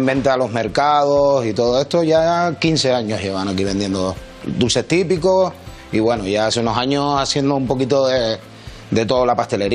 venta a los mercados y todo esto, ya 15 años llevan aquí vendiendo dulces típicos y bueno, ya hace unos años haciendo un poquito de, toda la pastelería,